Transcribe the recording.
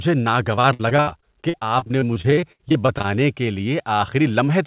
ناگوار لگا کہ آپ نے مجھے یہ بتانے کے لیے آخری لمحے